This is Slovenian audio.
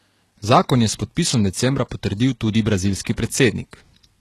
Zakon je s podpisom decembra potrdil tudi brazilski predsednik .